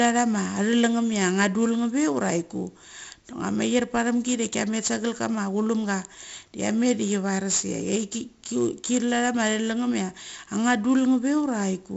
thama athalungngumia angnga dul nga ve ura chai ku. Da ngua mair pathamgi da kia met sa gal kama chulumga. Da chia met da chi varasia aikilu kilu athama thalaungmia, angnga dul nga ve ura chai